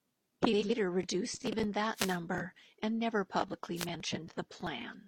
He later reduced even that number and never publicly mentioned the plan.